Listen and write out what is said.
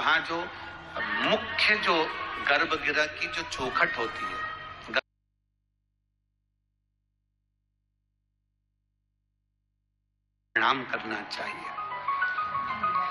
वहां जो मुख्य जो गर्भगृह की जो चौखट होती है प्रणाम करना चाहिए